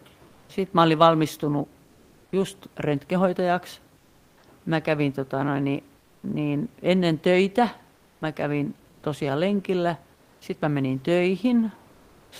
Sitten mä olin valmistunut just röntgenhoitajaksi. Mä kävin tota noin, niin, niin ennen töitä, mä kävin tosiaan lenkillä. Sitten mä menin töihin